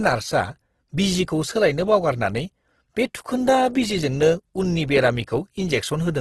नार्सआ बिजिखौ सोलायनो बावगारनानै बे थुखोन्दा बिजिजोंनो उननि बेरामिखौ इनजेकसन